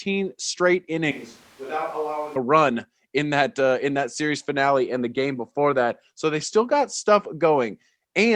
straight innings without allowing a run in that uh, in that series finale and the game before that. So they still got stuff going